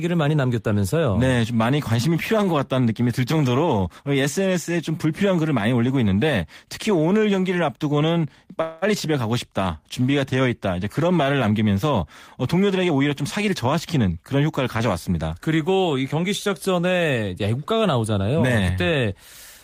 많이 남겼다면서요? 네, 좀 많이 관심이 필요한 것 같다는 느낌이 들 정도로 SNS에 어, 좀 불필요한 글을 많이 올리고 있는데 특히 오늘 경기를 앞두고는 빨리 집에 가고 싶다, 준비가 되어 있다 이제 그런 말을 남기면서 어, 동료들에게 오히려 좀 사기를 저하시키는 그런 효과를 가져왔습니다. 그리고 이 경기 시작 전에 애국가가 나오잖아요. 네. 그때